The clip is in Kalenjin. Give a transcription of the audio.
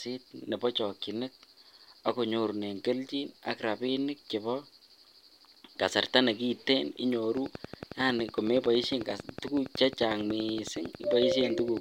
kasit nebo chokyineet ak konyoruneen kelchin ak rabinik chebo kasarta negiteen inyoruu aani komeboishen tuguk chechang mising iboishen tuguk